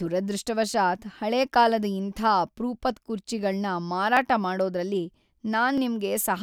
ದುರದೃಷ್ಟವಶಾತ್‌ ಹಳೇ ಕಾಲದ ಇಂಥ ಅಪ್ರೂಪದ್ ಕುರ್ಚಿಗಳ್ನ ಮಾರಾಟ ಮಾಡೋದ್ರಲ್ಲಿ ನಾನ್ ನಿಮ್ಗೆ